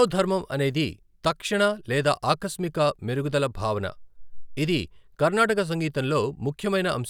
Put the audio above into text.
మనోధర్మం అనేది తక్షణ లేదా ఆకస్మిక మెరుగుదల భావన, ఇది కర్ణాటక సంగీతంలో ముఖ్యమైన